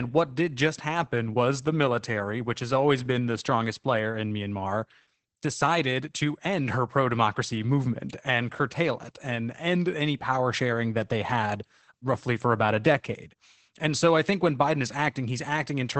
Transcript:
And what did just happen was the military, which has always been the strongest player in Myanmar, decided to end her pro democracy movement and curtail it and end any power sharing that they had roughly for about a decade. And so I think when Biden is acting, he's acting in